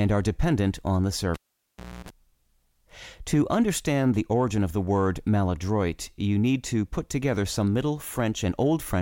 and are dependent on the servants. To understand the origin of the word maladroit, you need to put together some Middle French and Old